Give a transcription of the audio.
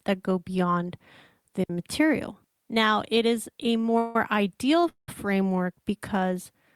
that go beyond the material. Now, it is a more ideal framework because